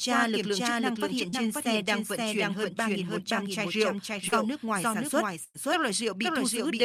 Qua kiểm tra, lực lượng chức năng phát hiện trên xe đang vận chuyển hơn 3.100 chai rượu do nước ngoài sản xuất. Các loại rượu bị thu giữ đều